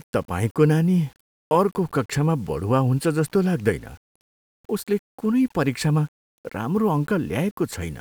तपाईँको नानी अर्को कक्षामा बढुवा हुन्छ जस्तो लाग्दैन। उसले कुनै परीक्षामा राम्रो अङ्क ल्याएको छैन।